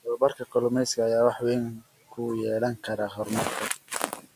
Tababarka kalluumeysiga ayaa wax weyn ku yeelan kara horumarka.